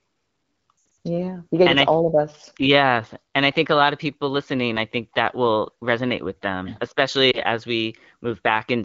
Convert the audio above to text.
Yeah. He gave and it I, to all of us. Yes. And I think a lot of people listening, I think that will resonate with them, especially as we move back